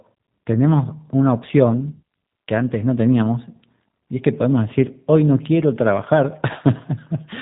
tenemos una opción que antes no teníamos, y es que podemos decir, hoy no quiero trabajar,